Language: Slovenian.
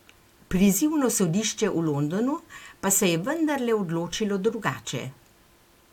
Prizivno sodišče v Londonu pa se je vendarle odločilo drugače.